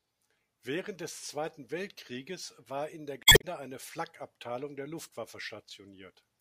Während des Zweiten Weltkrieges war in der Gemeinde eine Flak-Abteilung der Luftwaffe stationiert.